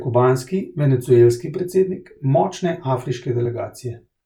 kubanski, venezuelski predsednik, močne afriške delegacije.